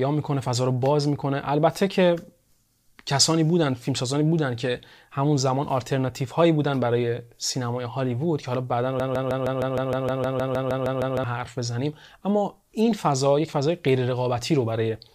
میکنه فضا رو باز میکنه البته که کسانی بودن فیلمسازانی بودن که همون زمان آلترناتیو هایی بودن برای سینمای هالیوود که حالا بعدا حرف بزنیم اما این فضا یک فضای غیر رقابتی رو برای